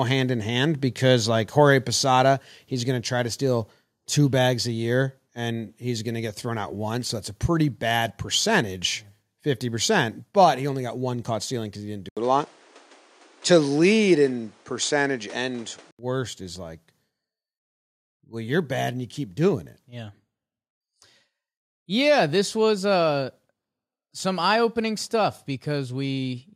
hand in hand because like Jorge Posada, he's going to try to steal two bags a year and he's going to get thrown out once. So that's a pretty bad percentage. 50%, but he only got one caught stealing because he didn't do it a lot. To lead in percentage and worst is like, well, you're bad and you keep doing it. Yeah. Yeah, this was uh, some eye opening stuff because we,